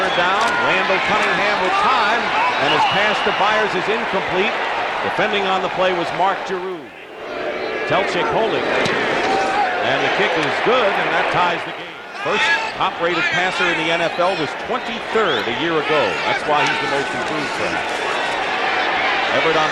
third down. Randall Cunningham with time, and his pass to Byars is incomplete. Defending on the play was Mark Jerue. Teltschik holding. And the kick is good, and that ties the game. First top-rated passer in the NFL was 23rd a year ago. That's why he's the most improved player. Everett on